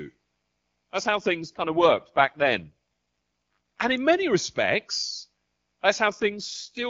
That's how things kind of worked back then. And in many respects, that's how things still